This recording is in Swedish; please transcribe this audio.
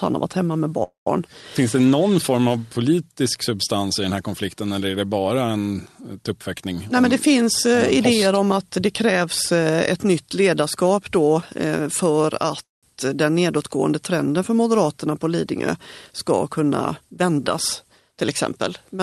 han har varit hemma med barn. Finns det någon form av politisk substans i den här konflikten eller är det bara en tuppfäktning? Nej men det finns eh, idéer om att det krävs eh, ett nytt ledarskap då eh, för att den nedåtgående trenden för Moderaterna på Lidingö ska kunna vändas till exempel. Men